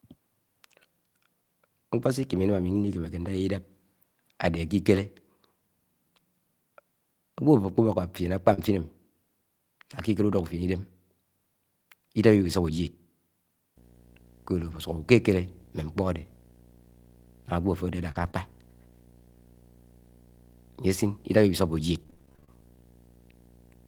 Nk̄p̄o nsikēmē inām ãmi nikemeke, ndaya idãp ãde ākikele Agwo ãfo ãkpoboko fiẽn ãkpa nfin ãni jãk akikile uduk fien idem idap iwisop ujied, ñsadehe afo, asuk aw̃i ikekele mme kpo ade ñaba ãgwo, ãfo ade adaka ãkpa ayesin ĩdap iwi sobo ujied,